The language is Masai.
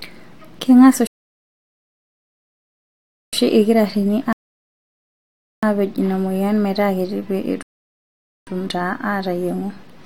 Kengas oshi ilkitarrini aapej ina moyian metaa kiti pee etum taa aateyieng'u.